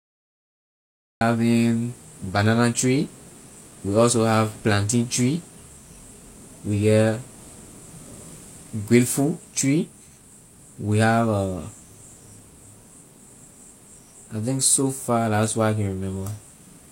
having banana tree we also have plantain tree we get grape fruit tree we have I think so far la's what I can remember.